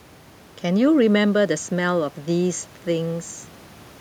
can you remember the smell of these things